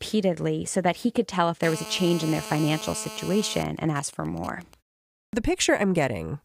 repeatedly so that he could tell if there was a change in their financial situation and ask for more. the picture I'm getting